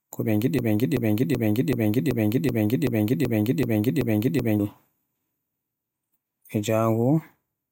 Ko be ngiɗi e jango,